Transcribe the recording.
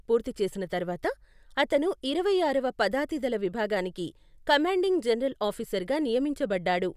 పూర్తి చేసిన తర్వాత, అతను ఇరవై ఆరవ పదాతిదళ విభాగానికి కమాండింగ్ జనరల్ ఆఫీసర్గా నియమించబడ్డాడు.